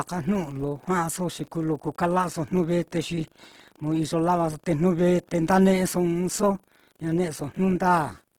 taka jnu'u lo ja'aso, te kuu kala'aso jnu vete, xi iyo lavaso te jnu'u vete nda ne'eso ɨ́ɨ́n ɨ́ɨ́nso ña ne'eso jnu'u ndaa.